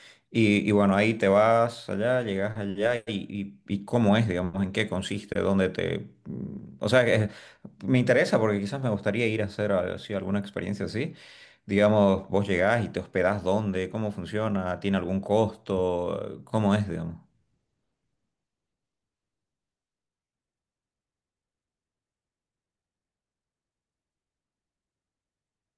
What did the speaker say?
Y, y bueno, ahí te vas allá, llegas allá y, y, y cómo es, digamos, en qué consiste, dónde te... mm, O sea, que me interesa porque quizás me gustaría ir a hacer a- así alguna experiencia así. Digamos, vos llegás y te hospedás dónde, cómo funciona, tiene algún costo, cómo es, digamos.